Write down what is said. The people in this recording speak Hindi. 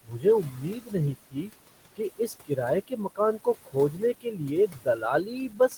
मुझे उम्मीद नहीं थी कि इस किराए के मकान को खोजने के लिए दलाली बस